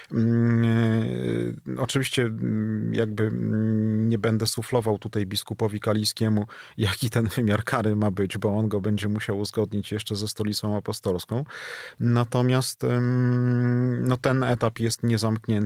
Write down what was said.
Mm, e, oczywiście mm, jakby mm, nie będę suflował tutaj biskupowi Kaliskiemu, jaki ten wymiar kary ma być, bo on go będzie musiał uzgodnić jeszcze ze stolicą apostolską. Natomiast no, ten etap jest niezamknięty.